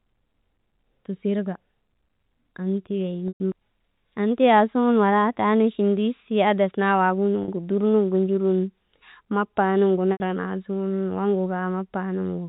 tusirka «hesitation» anti aasuŋun walaataanu chindiwisti adas naa waaŋunuŋgu dur nuŋgu njurun, mapaa nuŋgu naran aasuŋun waŋgu kaa mapaa nuŋgu